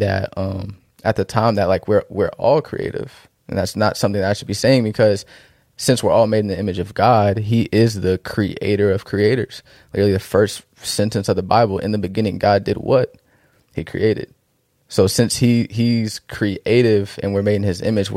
that um, at the time that like we're we're all creative, and that's not something that I should be saying because since we're all made in the image of God, He is the creator of creators. Literally, the first sentence of the Bible in the beginning, God did what? He created. So since he he's creative and we're made in his image,